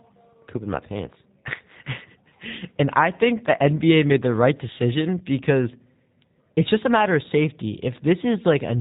pooping my pants. and I think the NBA made the right decision because it's just a matter of safety. If this is like a